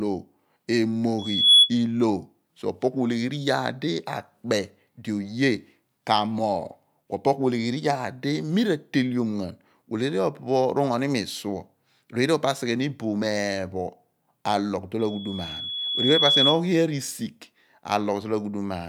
emoghi i/lo, opo ku olegheri iyaar di ekpe di oye k'amoogh, olegheri iyaar di mi ratelion ghan ku abile ken r'ungo ni imi suọ, olegheri iyaar asigheni oboom oyhiarisigh alogh sier ghadum ami,